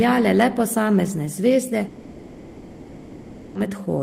migljale le posamezne zvezde, med